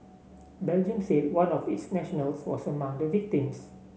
Belgium said one of its nationals was among the victims